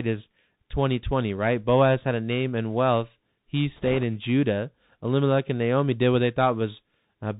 is 2020, right? Boaz had a name and wealth. He stayed in Judah. Elimelech and Naomi did what they thought was uh,